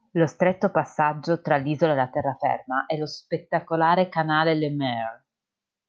Lo stretto passaggio tra l'isola e la terraferma è lo spettacolare canale Lemaire.